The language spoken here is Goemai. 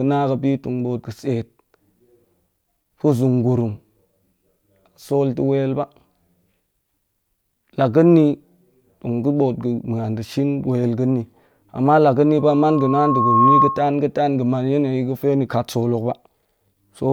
na ga̱fe tong gu bot pa̱zung gurum. A sol ta̱ wel ba. ga̱ man yeneyi ga̱fe nikat sol ba ga̱ mang ni ga̱ tan ga̱ tan so,